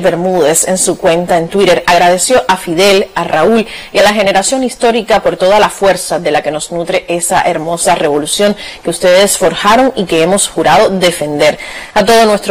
Bermúdez, en su cuenta en Twitter agradeció a Fidel, a Raúl y a la generación histórica por toda la fuerza de la que nos nutre esa hermosa revolución que ustedes forjaron y que hemos jurado defender. A todo nuestro